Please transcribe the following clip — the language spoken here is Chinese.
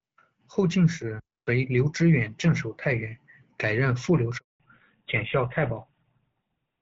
后晋时随刘知远镇守太原，改任副留、检校太保。